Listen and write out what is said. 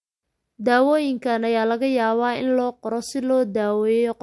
Daawooyinka ayaa laga yaabaa in loo qoro si loo daweeyo